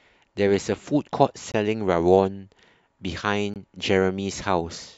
There IS A Food Court Selling Rawon behind Jereme's House